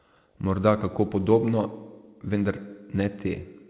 Morda kako podobno, vendar ne te.